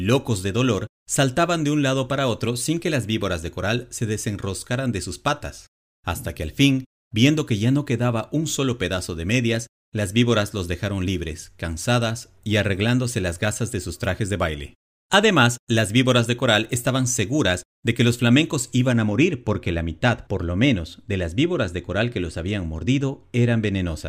locos de dolor, saltaban de un lado para otro sin que las víboras de coral se desenroscaran de sus patas, hasta que al fin, viendo que ya no quedaba un solo pedazo de medias, las víboras los dejaron libres, cansadas y arreglándose las gasas de sus trajes de baile. Además, las víboras de coral estaban seguras de que los flamencos iban a morir porque la mitad, por lo menos, de las víboras de coral que los habían mordido eran venenosas.